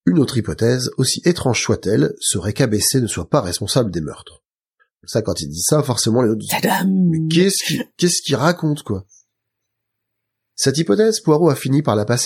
Une autre hypothèse, aussi étrange soit-elle, serait qu'ABC ne soit pas responsable des meurtres. Ça, quand il dit ça, forcément les autres disent « qu'est-ce qu'il raconte, quoi ?» Cette hypothèse, Poirot a fini par la passer